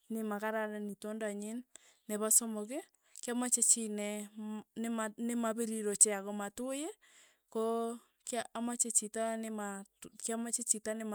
nimakararan itonda nyin, nepo somok ii, kyamache chii nee mm nema nemapiriir ochei ako matui, ko kya amache chito nemaa kyamache chito nema